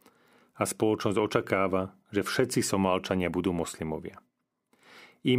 a spoločnosť očakáva, že všetci Somálčania budú moslimovia.